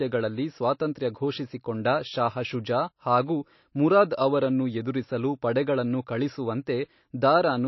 ಪ್ರಾಂತ್ಯಗಳಲ್ಲಿ ಸ್ವಾತಂತ್ರ್ಯ ಘೋಷಿಸಿಕೊಂಡ ಶಾಹ ಶುಜಾ ಹಾಗೂ ಮುರಾದ್ ಅವರನ್ನು ಎದುರಿಸಲು ಪಡೆಗಳನ್ನು ಕಳಿಸುವಂತೆ ದಾರಾನು